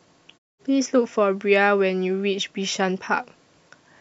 Please Look For Bria when YOU REACH Bishan Park